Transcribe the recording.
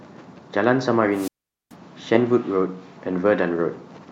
Jalan Samarinda Shenvood Road and Verdun Road